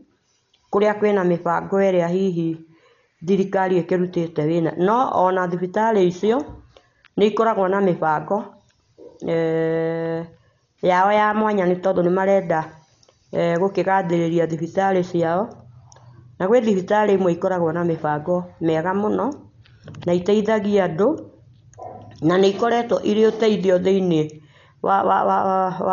kũrĩa kwĩna mĩbango ĩrĩa hihi thirikari ĩkĩrũtĩte wĩra no ona thibitarĩ icio nĩ ĩkoragwo na mĩbango eeh yao ya mwanya nĩ tondũ nĩmarenda eeh gũkĩgathĩrĩria thibitari ciao, na gwĩ thibitari imwe ikoragwo na mĩbango na iteithagia andũ na nĩ ĩkoretwo ĩrĩ ũteithio thĩinĩ wa wa